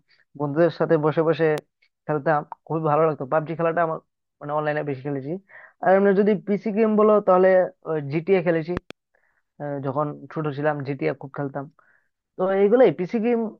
বন্ধুদের সাথে বসে বসে খেলতাম খুবই ভালো লাগতো পাবজি খেলাটা আমার মানে অনলাইনে বেশি খেলেছি আর এমনি যদি পিসি গেম বলো তাহলে জিটিএ খেলেছি আহ, যখন ছোট ছিলাম জিটিএ খুব খেলতাম তো এইগুলোই পিসি গেম